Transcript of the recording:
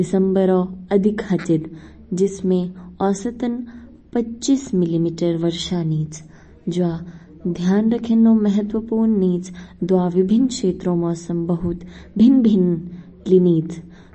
दिसंबरऔ अधिक हाचिद जिसमें औसतन पच्चीस मिलीमीटर वर्षा नीच। जवा ध्यान रखेन्नौ महत्वपूर्ण निच दवा विभिन्न क्षेत्रों मौसम बहुत भिन्न भिन्न ली निच,